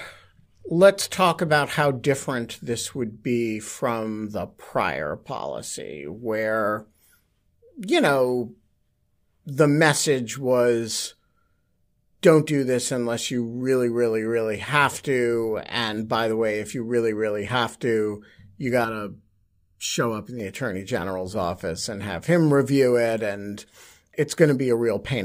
let's talk about how different this would be from the prior policy where you know the message was don't do this unless you really really really have to and by the way if you really really have to you got to show up in the attorney general's office and have him review it. And it's going to be a real pain